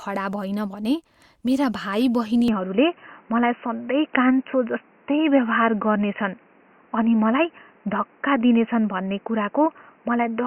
खडा भइनँ भने मेरा भाइबहिनीहरूले मलाई सँधै कान्छो जस्तै व्यवहार गर्नेछन् अनि मलाई धक्का दिनेछन् भन्ने कुराको मलाई